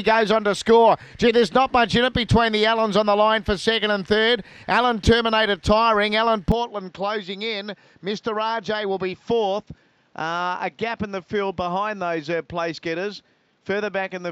goes on to score. Gee, there's not much in it between the Allens on the line for second and third. Allen Terminator tiring. Allen Portland closing in. Mr. RJ will be fourth. Uh, a gap in the field behind those uh, place getters. Further back in the